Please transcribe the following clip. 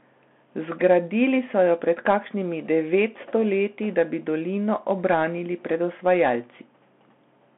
Zgradili so jo pred kakšnimi devetsto leti, da bi dolino obranili pred osvajalci.